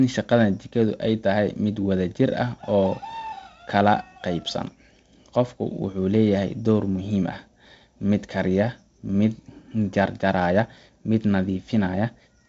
in shaqada jikadu ay tahay mid wadajir ah oo kala qaybsan. Qof walba wuxuu leeyahay door muhiim ah mid karaya, mid jarjaraya, mid nadiifinaya,